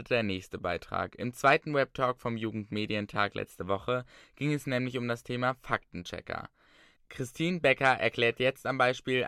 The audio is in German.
der nächste Beitrag. Im zweiten Webtalk vom Jugendmedientag letzte Woche ging es nämlich um das Thema Faktenchecker. Christine Becker erklärt jetzt am Beispiel